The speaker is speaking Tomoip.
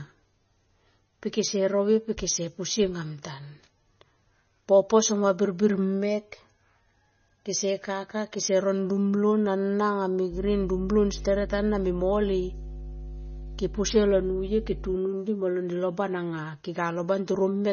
pekese rovie pekese posie angam tan. Popo so vabirbir mek kese kaka kese ro ndum ion ana me grin ndum ion steret ana me mole keposie io muye ke tutun di molo nelo ban anga kega loban toro mek